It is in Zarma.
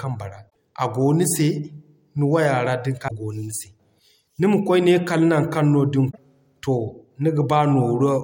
kamba ra, a goo ni se ni waya ra din goo ni se. Nima kwaay ne kala non kaŋ no din to niga baa nooru,